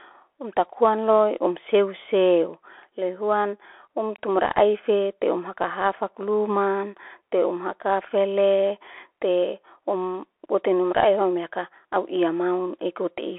utakuan loi um seu seu lehuan umtumura aife teum haka hafak luman teum um haka fe le te um ute numra'ai hum ya ka au iyamaun ikut